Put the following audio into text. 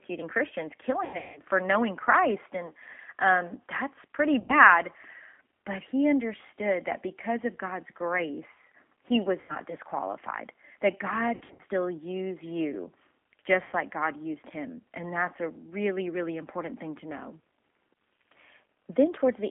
Christians, killing them for knowing Christ. And um, that's pretty bad. But he understood that because of God's grace, he was not disqualified, that God can still use you just like God used him. And that's a really, really important thing to know. Then, towards the